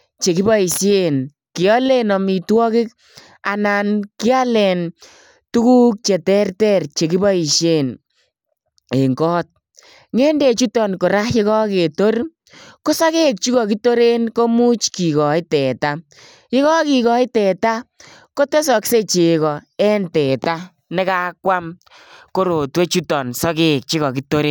chekibooshien kiolen amitwogik anan kialen tuguk che terter chekiboishien en got. Ngendechuyon yekoketor kosogek chekokitoren koimuch kikochi teta, yakokikochi teta kotesoksei chegoo nekakwam. korotwechuton sogeek chekokitoreen.